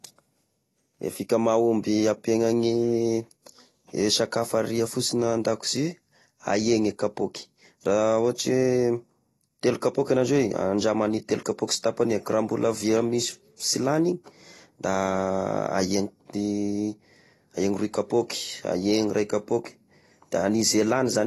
e fika mahomby hampihena gne e sakafo aria fosiny andakozy: ahena e kapôky, raha ôtry hoe: telo kapôky nandrahoy andramo any telo kapoka sy tapany eky, raha mbola avy misy sy lany igny, da aheny aheny roy kapôky, aheny ray kapôky, da ania zay lany zany